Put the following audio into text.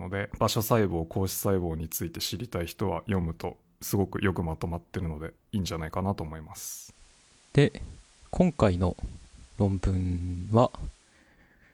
ので、場所細胞、格子細胞について知りたい人は読むと、すごくよくまとまってるので、いいんじゃないかなと思います。で、今回の論文は、